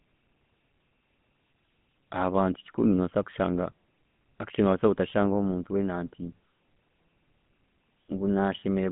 aha bantu kikumi nobaasa kushanga actually nobaasa kutashangaho muntu weena nti ngu nashemererwa